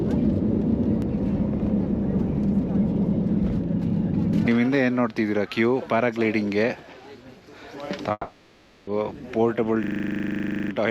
ನೀವು ಹಿಂದೆ ಏನು ನೋಡ್ತಿದ್ದೀರಾ ಕ್ಯೂ ಪ್ಯಾರಾಗ್ಲೈಡಿಂಗ್ಗೆ ಪೋರ್ಟಬಲ್